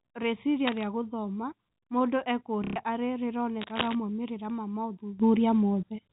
Rĩciria rĩa gũthoma mũndũ ekũrĩa arĩ rĩronekaga moimĩrĩra ma maũthuthuria mothe.